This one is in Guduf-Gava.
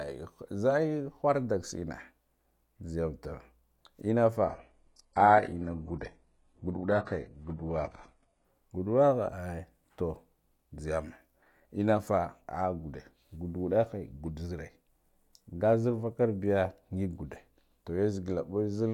nzai khur dakkas enna nzeyam tam. Enna fa ah ennan ngudde gudde wuddahi gudda wakha ngudda wakha eh toh nzeyame. Enna fan ah gudde gudda waddehi gadde nzire nga nzir vakar biyu ngig gudde nzir